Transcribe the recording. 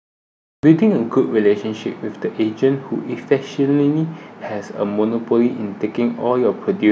building a good relationship with the agent who efficiently has a monopoly in taking all your produce